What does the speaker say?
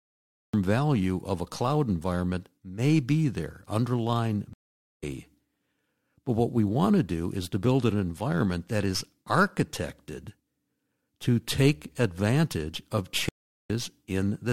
term value of a cloud environment may be there, underline may. But what we want to do is to build an environment that is architected to take advantage of changes in the